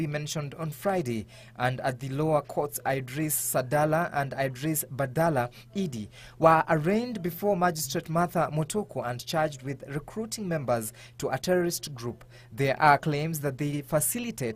mentioned on Friday, and at the lower courts, Idris Sadala and Idris Badala Idi were arraigned before Magistrate Martha Mutuku and charged with recruiting members to a terrorist group. There are claims that they facilitated